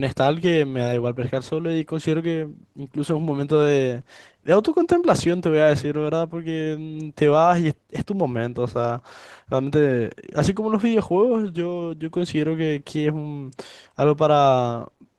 es tal que me da igual pescar solo y considero que incluso es un momento de, de autocontemplación, te voy a decir, ¿verdad? Porque mm, te vas y es, es tu momento, o sea, realmente, así como los videojuegos, yo, yo considero que, que es un, algo